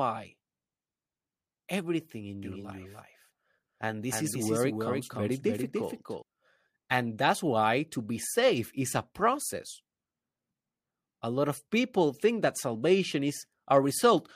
everything in your life. And this is where it comes very difficult. And that's why to be saved is a process. A lot of people think that salvation is a result.